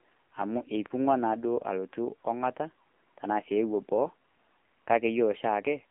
amu eibung'wa naado alutuu ong'ata tana sii euyoo boo kakii eloo shaake